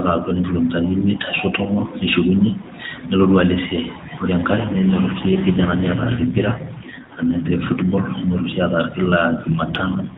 enkilomitani imiet ashu ompaka tomon neshukunyie nelotu alo esiai ore enkangae nenyorr oshi irkijanani aataar empira kennyorr oshi ataar kila ejumatano